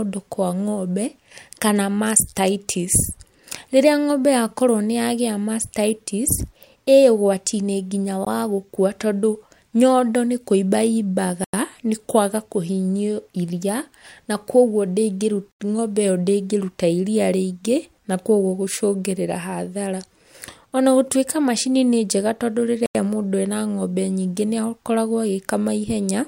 nyondo kwa ng'ombe kana mastitis, rĩrĩa ng'ombe yakorwo nĩ yagĩa mastitis, ĩ ũgwati-inĩ nginya wa gũkũa, tondũ nyondo nĩ kũimba imbaga, nĩ kwaga kũhinyio irĩa na koguo ng'ombe ĩyo ndĩgĩrũta irĩa rĩingĩ, na koguo gũcũgĩrĩra hathara. Ona gũtuĩka macini nĩ njega, tondũ rĩrĩa mũndũ ena ng'ombe nyingĩ nĩ akoragwo agĩkama ihenya,